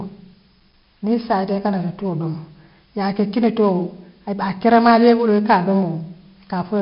ňiŋ issaa je ika netetuo domo yaa ke kinetroroo ibaa keremaane moolu ye taa adomoo ikaa foe